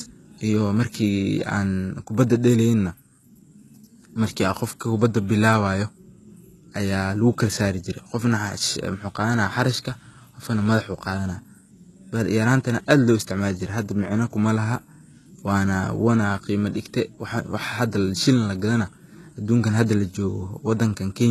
iyo maarki aan kubaada dheleynaana maarki qofka kubadaa bilaabayo ayaa laguu kalaa saari jiire qofna muxu qadaana xarashkaa qofnaa madaxuu qadaana. yaraanteni aad loo isticmaali jiire hadaa micnaa kumaa lahaa wanaa wuuna qiima dhiingte wax hadaa shiliin lagaa daana adunkaan hadaa laa jogoo wadankaan